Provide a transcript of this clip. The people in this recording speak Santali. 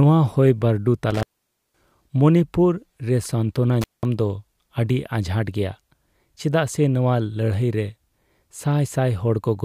ᱱᱚᱣᱟ ᱦᱩᱭᱵᱷᱟᱨᱰᱩ ᱛᱟᱞᱟᱨᱮ ᱢᱚᱱᱤᱯᱩᱨ ᱨᱮᱥᱟᱱᱛᱚᱱᱟ ᱫᱚ ᱟᱹᱰᱤ ᱟᱡᱷᱟᱴ ᱜᱮᱭᱟ, ᱪᱮᱫᱟᱜ ᱥᱮ ᱱᱚᱶᱟ ᱞᱟᱹᱲᱦᱟᱹᱭ ᱨᱮ ᱥᱟᱭ ᱥᱟᱭ ᱦᱚᱲ ᱠᱚ